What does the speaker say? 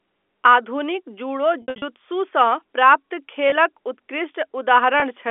आधुनिक जूडो जुजुत्सुसँ प्राप्त खेलक उत्कृष्ट उदाहरण